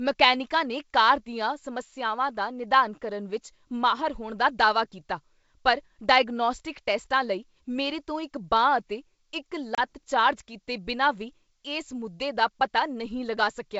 ਮਕੈਨਿਕਾਂ ਨੇ ਕਾਰ ਦੀਆਂ ਸਮੱਸਿਆਵਾਂ ਦਾ ਨਿਦਾਨ ਕਰਨ ਵਿੱਚ ਮਾਹਰ ਹੋਣ ਦਾ ਦਾਅਵਾ ਕੀਤਾ ਪਰ 'ਡਾਇਗਨੌਸਟਿਕ ਟੈਸਟਾਂ' ਲਈ ਮੇਰੇ ਤੋਂ ਇੱਕ ਬਾਂਹ ਅਤੇ ਇੱਕ ਲੱਤ ਚਾਰਜ ਕੀਤੇ ਬਿਨਾਂ ਵੀ ਇਸ ਮੁੱਦੇ ਦਾ ਪਤਾ ਨਹੀਂ ਲਗਾ ਸਕਿਆ?